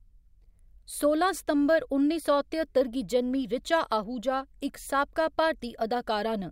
सोलां सितंबर उन्नी सौ तेअत्तर गी जनमीं ऋचा आहूजा इक साबका भारती अदाकारा न।